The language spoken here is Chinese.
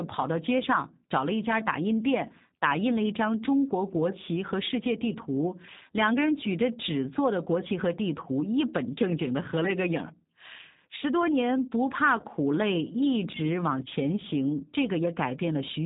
跑到街上找了一家打印店，打印了一张中国国旗和世界地图。两个人举着纸做的国旗和地图，一本正经地合了个影。十多年不怕苦累，一直往前行，这个也改变了徐